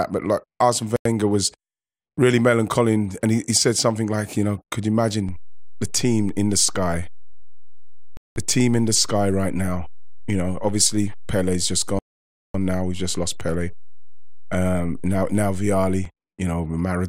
that. But like Arsene Wenger was really melancholy, and he, he said something like, you know, could you imagine the team in the sky, the team in the sky right now? You know, obviously Pele's just gone now. We've just lost Pele. Um, now, now Vialli, you know, Maradona,